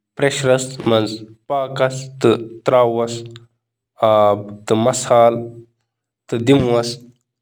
تہٕ رَنُن۔ اصل